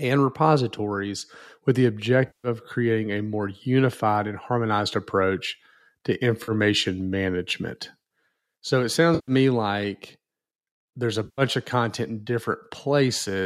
and repositories with the objective of creating a more unified and harmonized approach to information management. So it sounds me like there's a bunch of content in different places